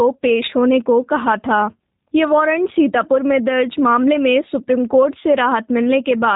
को पेश होने को कहा था ये वारंट सीतापुर में दर्ज मामले में सुप्रीम कोर्ट से राहत मिलने के